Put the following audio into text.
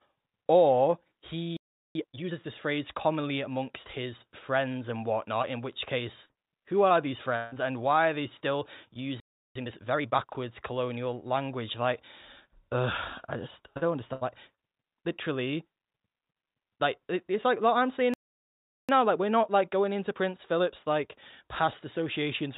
or he uses this phrase commonly amongst his friends and whatnot, in which case who are these friends and why are they still using this very backwards colonial language? Like, ugh, I just, I don't understand. Like, literally, like, it's like, like I'm saying now, like, we're not like going into Prince Philip's like past associations